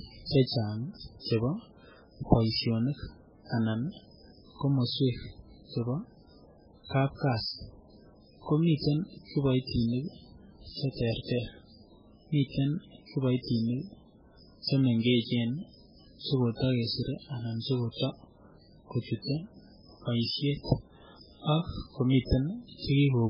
chechang chebo boisionik anan komoswek chebo kapkazi komiten kiboitinik cheterter, miten kiboitinik chemengechen chekotokesire anan cheko tokochute boisiet ak komiten chekikobur